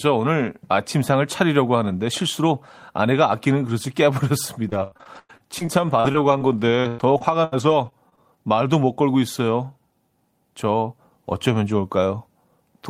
오늘 아침상을 차리려고 하는데 실수로 아내가 아끼는 그릇을 깨버렸습니다. 칭찬 받으려고 한 건데 더 화가 나서 말도 못 걸고 있어요. 저 어쩌면 좋을까요?